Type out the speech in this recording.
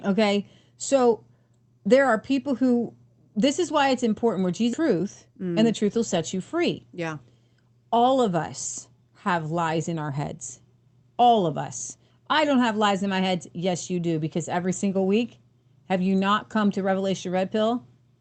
Okay. So there are people who, this is why it's important where Jesus truth, mm. and the truth will set you free. Yeah. All of us have lies in our heads. All of us. I don't have lies in my head. Yes, you do, because every single week, have you not come to Revelation Red Pill